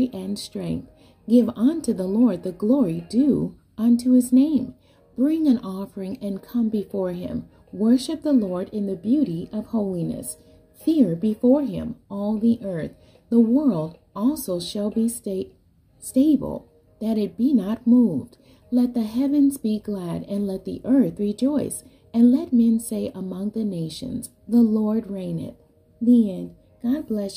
and strength. Give unto the Lord the glory due unto his name. Bring an offering and come before him. Worship the Lord in the beauty of holiness. Fear before him all the earth. The world also shall be sta- stable that it be not moved. Let the heavens be glad, and let the earth rejoice, and let men say among the nations, The Lord reigneth. The end. God bless